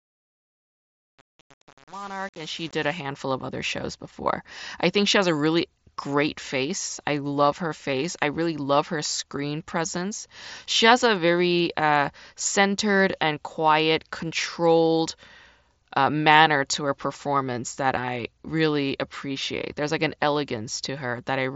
Sunshine, she was in The King Eternal Monarch, and she did a handful of other shows before. I think she has a really great face. I love her face. I really love her screen presence. She has a very uh, centered and quiet, controlled uh, manner to her performance that I really appreciate. There's like an elegance to her that I